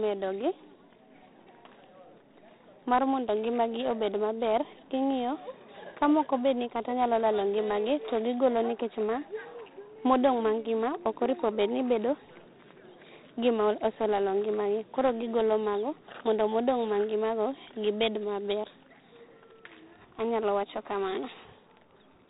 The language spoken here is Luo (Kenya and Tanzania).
medogi. Mar mondo ngimagi obed maber king'iyo kamoko bedni kata nyalo lalo ngimagi to gigolo nikech ma modong' mangima ok oripo bedni bedogi moselalo ngimagi. Koro gigolo mago mondo modong' mangimago gibed maber. Anyalo wacho kamano.